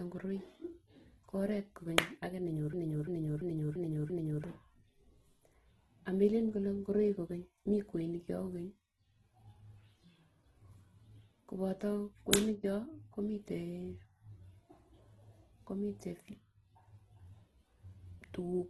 igoroik ko oret kokeny age nenyorunen amelelen kole igoroik kokeny mii kwenik yon kokeny mii kwenik yon kokeny koboto kwenik yon komiten komiten tukuk